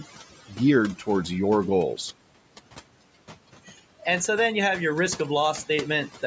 geared towards your goals. And so then you have your risk of loss statement